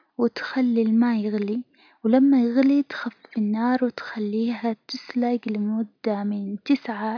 وتخلي الماء يغلي، ولما يغلي تخفف النار وتخليها تسلج لمدة من تسعة